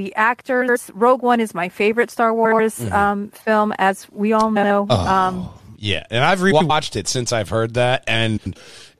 the actors. Rogue One is my favorite Star Wars mm-hmm. um, film, as we all know. Oh, um, yeah, and I've rewatched it since I've heard that, and